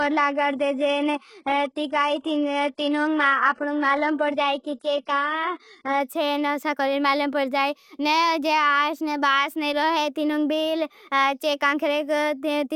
लगार